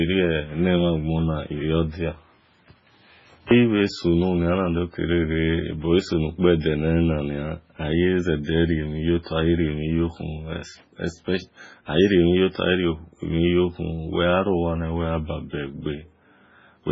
erie emhe naghona erio odis beghinhe sunu kpede nelenania aye sede rimhi yoto aye riemhi yo khun wel gha ro wania wel gha babe gbe wel